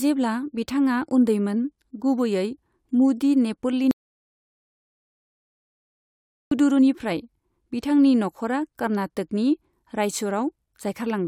जेब्ला बिथाङा उन्दैमोन, गुबैयै मुदीनेपल्लीनि कडुरुनिफ्राय बिथांनि नखरा कर्नाटकनि रायचूरआव जायखारलांदों।